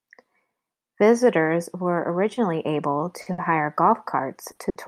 Visitors were originally able to hire golf carts to